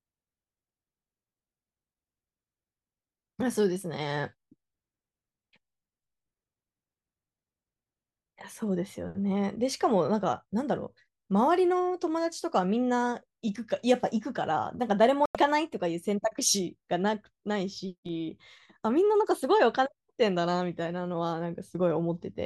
あ、そうですね。いやそうですよね。で、しかもなんかなんだろう。周りの友達とかはみんな行くか、やっぱ行くから、なんか誰もかないとかいう選択肢がなく、ないし、あ、みんななんかすごいお金持ってんだな、みたいなのはなんかすごい思って